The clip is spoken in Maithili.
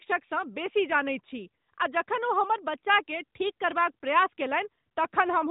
शिक्षकसँ बेसी जनैत छी आ जखन ओ हमर बच्चाकेँ ठीक करबाक प्रयास कयलनि तखन हम